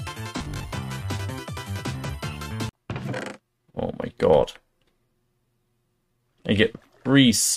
my god. I get free